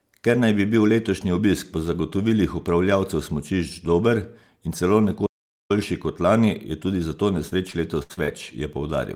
Ker naj bi bil letošnji obisk po zagotovilih upravljavcev smučišč dober in celo nekoliko boljši kot lani, je tudi zato nesreč letos več, je poudaril.